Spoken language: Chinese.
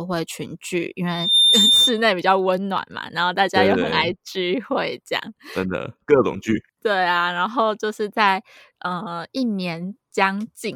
会群聚，因为 室内比较温暖嘛，然后大家又很爱聚会，这样真的各种聚。对啊，然后就是在呃一年将近，